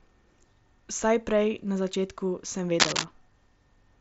Vsaj prej, na začetku, sem vedela.